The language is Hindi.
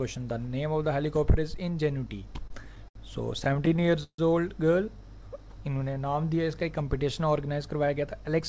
question the name of the helicopter is in जेन्यूटी so seventeen years old girl इन्होंने नाम दिया इसका एक कंपटीशन ऑर्गेनाइज करवाया गया था एलेक्स